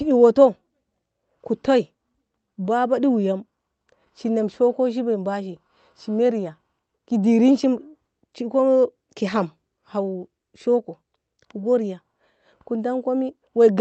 ey watoi ku tai ba baɗi wuyam shi nemshoku shi binbashi shi miryam ki dirinshi ko ki ham ki hau shouko go riya ku dankomi wei